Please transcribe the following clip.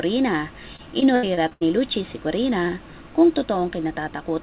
Corina. Inurirat ni Lucci si Corina kung totoong kinatatakutan